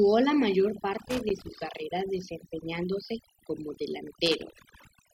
la mayor parte de su carrera desempeñándose como delantero.